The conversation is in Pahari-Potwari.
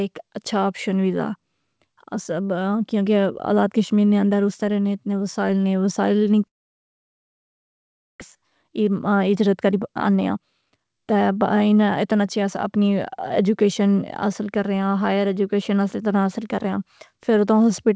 ایک اچھا آپشن وی دا۔ کیونکہ آزاد کشمیر نے اندر اس طرح نے اتنے وسائل نیں، وسائلاں نیں اس ہجرت کری آنے آں۔ تہ اتنا اچھی اس اپنی ایجوکیشن حاصل کررے آں، ہائر ایجوکیشن اسے طرح حاصل کررے آں۔ فر اوتھاں ہوسپیٹل